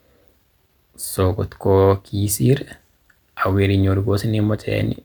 So kotko kiisir ago kirinyoru kosit nemoche iyai